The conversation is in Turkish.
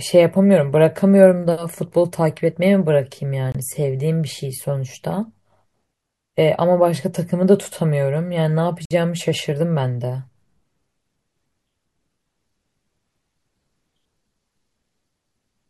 Şey yapamıyorum, bırakamıyorum da futbolu takip etmeyi mi bırakayım yani? Sevdiğim bir şey sonuçta. E, ama başka takımı da tutamıyorum. Yani ne yapacağımı şaşırdım ben de.